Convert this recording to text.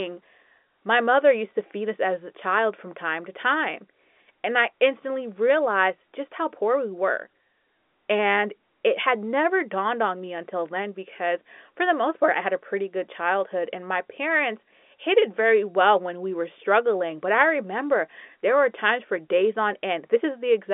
my mother used to feed us as a child from time to time. And I instantly realized just how poor we were. And it had never dawned on me until then because for the most part i had a pretty good childhood and my parents hit it very well when we were struggling but i remember there were times for days on end this is the